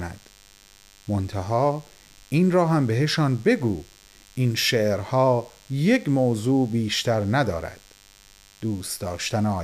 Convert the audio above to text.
کند منتها این را هم بهشان بگو این شعرها یک موضوع بیشتر ندارد دوست داشتن